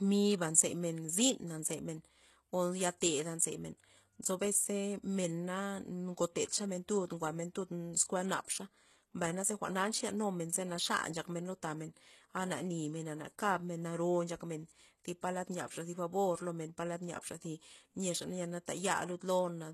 mi'ba nzemen nzemen zyn na nzemen o yateda nzemen nzo bes ze men na ngotedxa men tud nguamen tud eskua napxa, mbay naze jwa'na nxyanumen naxa nchakmen lud lo tamen ana nymen ana kabmen naro nchakmen thi palad nyabxa thi fabor lomen palad nyaba zi yeo na taya lud lonna